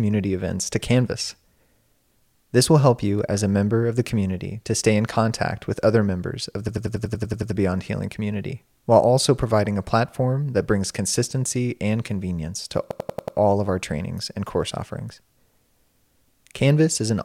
community events to Canvas. This will help you as a member of the community to stay in contact with other members of the Beyond Healing community, while also providing a platform that brings consistency and convenience to all of our trainings and course offerings. Canvas is an